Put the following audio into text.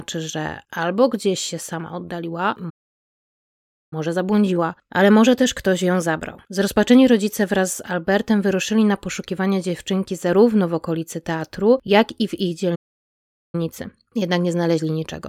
znaczy, że albo gdzieś się sama oddaliła, może zabłądziła, ale może też ktoś ją zabrał. Zrozpaczeni rodzice wraz z Albertem wyruszyli na poszukiwania dziewczynki zarówno w okolicy teatru, jak i w ich dzielnicy. Jednak nie znaleźli niczego.